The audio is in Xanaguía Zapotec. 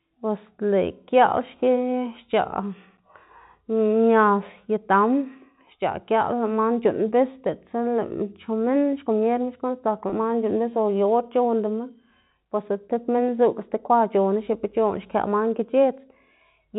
Bos lëꞌ giaꞌl xki xc̲h̲aꞌ mias y dam xc̲h̲aꞌ giaꞌl, lëꞌ man c̲h̲uꞌnn bis diꞌltsa lëꞌ chu minn xkomierma xkuꞌn sdzak lëꞌ man c̲h̲uꞌnn bis o yu or c̲h̲ondama, bos lëꞌ sti minn zuꞌga sti kwa c̲h̲onu, xneꞌ be c̲h̲onlá xkëꞌ man ki c̲h̲edz